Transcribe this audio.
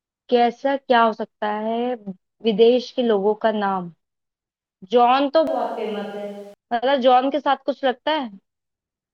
कैसा क्या हो सकता है विदेश के लोगों का नाम जॉन तो बहुत फेमस है मतलब जॉन के साथ कुछ लगता है